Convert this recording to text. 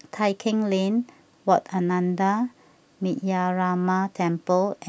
Tai Keng Lane Wat Ananda Metyarama Temple